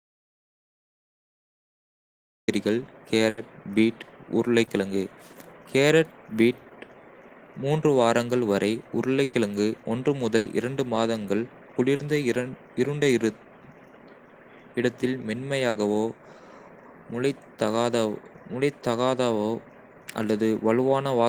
காய்கறிகள் carrot, beet, உருளைக்கிழங்கு): carrot beet வாரங்கள் வரை. உருளைக்கிழங்கு மாதங்கள் குளிர்ந்த, இருண்ட இடத்தில். மென்மையாகவோ, முளைத்ததாகவோ அல்லது வலுவான